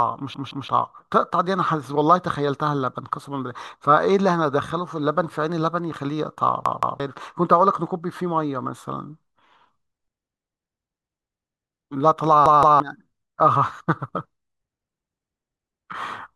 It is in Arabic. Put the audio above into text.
مش تقطع تقطع دي انا حاسس والله تخيلتها اللبن قسما بالله فايه اللي هندخله في اللبن في عين اللبن يخليه يقطع مش عارف كنت اقول لك نكب فيه ميه مثلا لا طلع عاليه من- اه